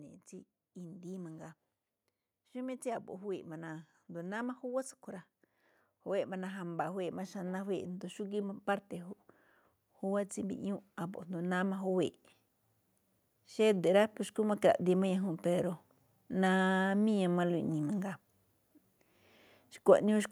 ene̱ tsí i̱ndi̱í mangaa. Xóma̱ꞌ tsí a̱bo̱ꞌ juwée̱ꞌ ná, asndo náá máꞌ júwá tsúꞌkhue̱n rá, júwee̱ꞌ ná ja̱mba̱a̱, júwee̱ꞌ ná xanáá júwee̱ asnd́ mbá xúgíí parte. Júwá tsí mbiꞌñúú a̱bo̱ꞌ asndo náá máꞌ júwée̱ꞌ. Xede̱ rá, xu̱kú máꞌ kiraꞌdiin ma ñajúu̱n, pero namíñalóꞌ iꞌnii̱ mangaa̱. Xkuaꞌniúú xu̱kú